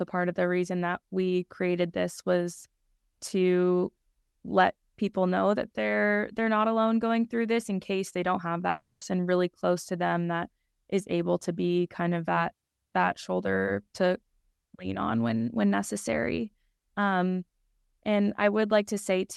part of the reason that we created this was to let people know that they're they're not alone going through this in case they don't have that person really close to them that is able to be kind of that that shoulder to lean on when when necessary. Um, and I would like to say